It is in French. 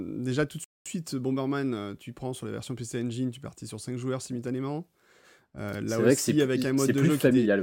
déjà tout de suite, Bomberman, euh, tu prends sur la version PC Engine, tu partis sur 5 joueurs simultanément. Euh, là aussi, avec un mode de jeu qui